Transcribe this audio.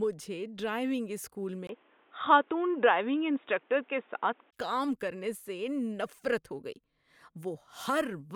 مجھے driving school میں خاتون ڈرائیونگ انسٹرکٹر کے ساتھ کام کرنے سے نفرت ہو گئی۔ وہ ہر